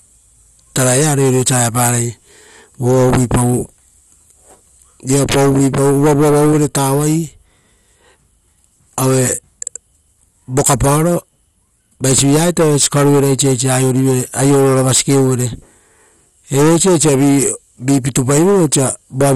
tarai reoreo sa aue parai. Uva va uvuipau viapau, uvuipau uvavu avauvero tauaii aue vokapaoro, vaisivi aita avaisi karavera aisa aio rivere, aio oro oravasike uvere. Evaisi aisa vi, vi pitupai voi osa